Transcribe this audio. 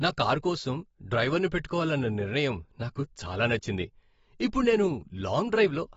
నా కారు కోసం డ్రైవర్నుపెట్టుకోవాలన్న నిర్ణయం నాకు చాలా నచ్చింది, ఇప్పుడు నేను లాంగ్ డ్రైవ్ లో